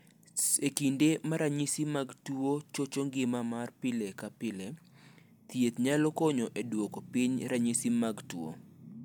"E kinde ma ranyisi mag tuo chocho ngima mar pile ka pile, thieth nyalo konyo e duoko piny ranyisi mag tuo."